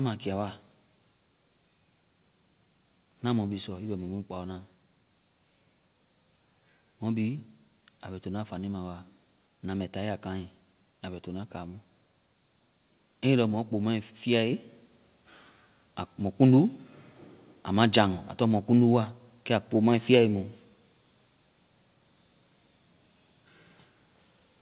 kia wa. Na mɔ bi sɔ. Ii bɛ mɔ mu kpaona. Mɔ bi, aa bɛ to na fanima. Na mɛ ta ii ya kaŋɛ. A bɛ tona kamu. <english-and> ii lɔ mɔ kpomaifiaem, aa bɛ kundu? Aa ma jaŋ. Aa tɔŋ mɔ kundu wa. Kɛ aa kpomaifiae mu.